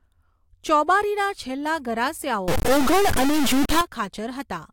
ચોબારીના છેલ્લા ગરાસિયાઓ ઓઘડ અને જુઠા ખાચર હતા.